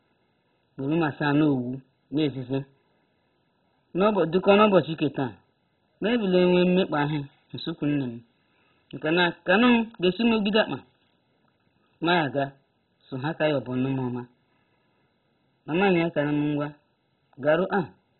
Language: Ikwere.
gworu-masi nu owu ne-zeze. Duko nu obochike tah meh bele nwe nmekpahu nsuku nnem, nkana kanum, gezim ogbuduankpa maya ga, su haka ye oburunum oma. Mamam ya ka num ngwa gnru ah